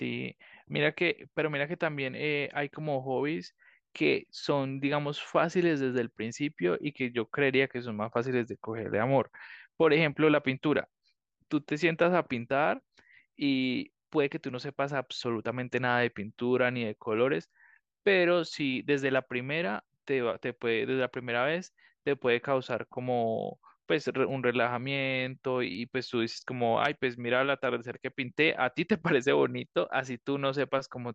Sí, mira que, pero mira que también eh, hay como hobbies que son, digamos, fáciles desde el principio y que yo creería que son más fáciles de coger de amor. Por ejemplo, la pintura. Tú te sientas a pintar y puede que tú no sepas absolutamente nada de pintura ni de colores, pero si desde la primera te va- te puede, desde la primera vez te puede causar como pues re- un relajamiento y pues tú dices como, ay, pues mira el atardecer que pinté, a ti te parece bonito, así tú no sepas como